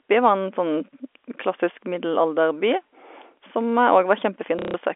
var en sånn klassisk middelalderby som òg var kjempefin besøke.